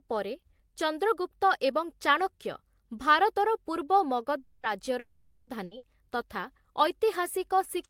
ପରେ, ଚନ୍ଦ୍ରଗୁପ୍ତ ଏବଂ ଚାଣକ୍ୟ ଭାରତର ପୂର୍ବ ମଗଧ ରାଜ୍ୟର ରାଜଧାନୀ ତଥା ଐତିହାସିକ